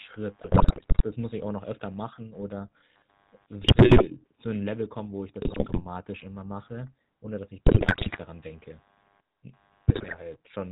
Schritt, aber das muss ich auch noch öfter machen oder ich will zu einem Level kommen, wo ich das automatisch immer mache, ohne dass ich ein bisschen aktiv daran denke. Das wäre halt schon